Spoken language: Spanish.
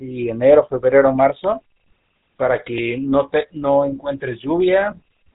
así enero, febrero, marzo, para que no te no encuentres lluvia